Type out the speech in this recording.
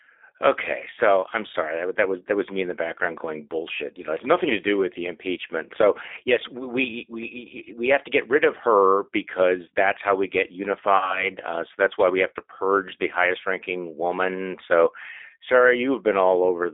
Okay, so I'm sorry that, that, was that was me in the background going bullshit. You know, it's nothing to do with the impeachment. So yes, we we we have to get rid of her because that's how we get unified. Uh, so that's why we have to purge the highest ranking woman. So, Sarah, you've been all over